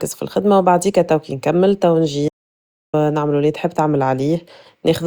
في الخدمة وبعديكا توكلي نكمل توا نجي ونعملو اللي تحب تعمل عليهناخذو